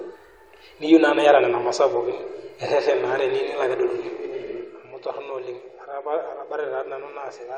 niyieu naa niyata Nena masaa pookin amu Torono oleng etabatate nanu nasika